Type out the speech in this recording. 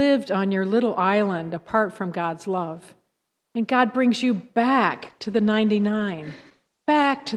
lived on your little island apart from God's love. And God brings you back to the 99, back to